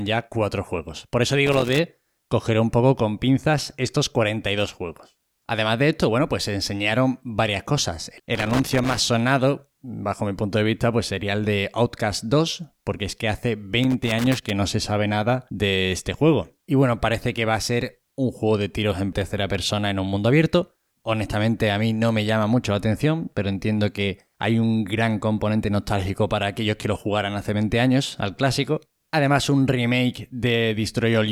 ya cuatro juegos. Por eso digo lo de coger un poco con pinzas estos 42 juegos. Además de esto, bueno, pues se enseñaron varias cosas. El anuncio más sonado, bajo mi punto de vista, pues sería el de Outcast 2, porque es que hace 20 años que no se sabe nada de este juego. Y bueno, parece que va a ser un juego de tiros en tercera persona en un mundo abierto. Honestamente, a mí no me llama mucho la atención, pero entiendo que hay un gran componente nostálgico para aquellos que lo jugaran hace 20 años al clásico. Además, un remake de Destroy All